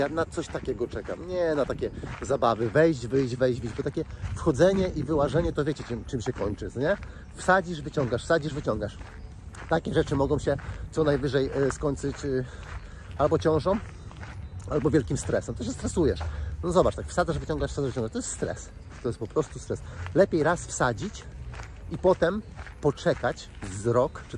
Ja na coś takiego czekam. Nie na takie zabawy, wejść, wyjść, wejść, wyjść, bo takie wchodzenie i wyłażenie to wiecie czym, czym się kończy, nie? Wsadzisz, wyciągasz, wsadzisz, wyciągasz. Takie rzeczy mogą się co najwyżej e, skończyć e, albo ciążą, albo wielkim stresem. To się stresujesz. No zobacz, tak wsadzasz, wyciągasz, wsadzasz, wyciągasz. To jest stres. To jest po prostu stres. Lepiej raz wsadzić, i potem poczekać z rok, czy